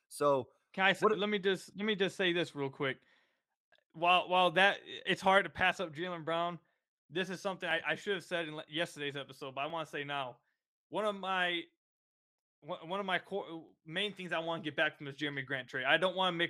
So can I what, let me just let me just say this real quick. While while that it's hard to pass up Jaylen Brown, this is something I, I should have said in yesterday's episode, but I want to say now. One of my one of my core, main things I want to get back from this Jerami Grant trade. I don't want to make